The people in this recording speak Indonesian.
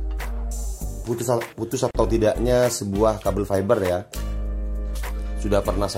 putus putus atau tidaknya sebuah kabel fiber ya sudah pernah